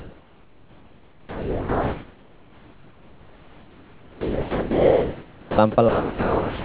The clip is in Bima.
hari ahad, biasande lampa